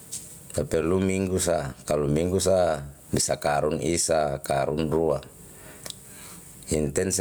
kalu perlu minggu sa kalu minggu sa bisa karung isa karung rua inten